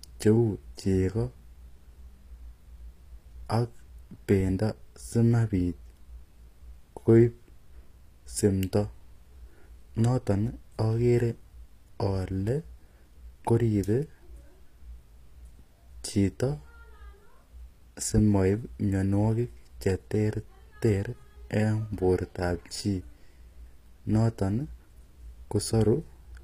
cheuu cheko ak bendo simabit koib simndo noton okere olee koribe chito simoib mionwokik cheterter en bortab chii, noton kosoru